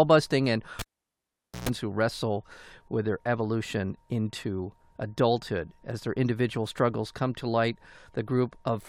busting and friends who wrestle with their evolution into adulthood. As their individual struggles come to light, the group of